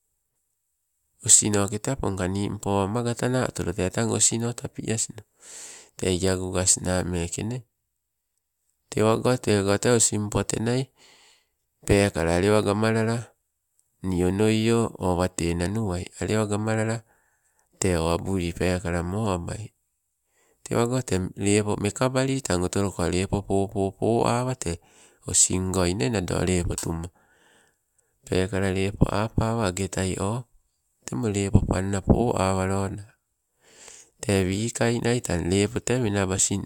Osinoke tee oponka nimpo amagata na otolo, tee tang osno tapi asino. Tee iagugasnamekene, tewago tego tee osimpo te, tenia pekala alewa gamalala nii onoio o wate nanuwai, alewa gamalala teo abuli pekala moabai. Tewago tee lepo mekabalili tang otoloko lepo popo poawa tee osingoi nee nado lepo tuma. Peekala lepo apawa agetai oh, temo lepo panna poawaloda. Tee wikainai tang lepo tee menabasinna